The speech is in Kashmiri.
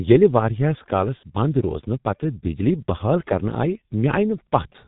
ییٚلہ واریاہس کالس بند روزنہٕ پتہٕ بجلی بحال کرنہٕ آیہ مےٚ آیہ نہٕ پژھ۔